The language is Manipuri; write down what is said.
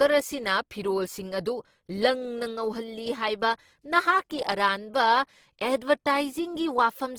ꯑꯁꯤꯅ ꯐꯤꯔꯣꯜꯁꯤꯡ ꯑꯗꯨ ꯂꯪꯅ ꯉꯧꯍꯜꯂꯤ ꯍꯥꯏꯕ ꯅꯍꯥꯛꯀꯤ ꯑꯔꯥꯟꯕ ꯑꯦꯗꯚꯔꯇꯥꯏꯖꯤꯡꯒꯤ ꯋꯥꯐꯝꯁꯤꯡ